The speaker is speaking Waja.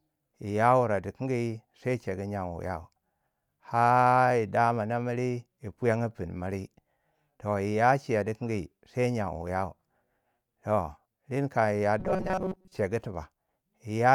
iya wure dikingi sai chegu nyen wiyau. haa a yi damana miri yi puyang pinu miri. toh yi ya che dikingi sai nyen wiyau. toh reni kan yi yarduwai nyagu chegu tiba iya